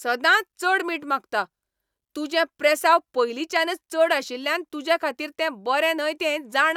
सदांच चड मीठ मागता! तुजें प्रेसांव पयलींच्यानच चड आशिल्ल्यान तुजेखातीर तें बरें न्हय हें जाणां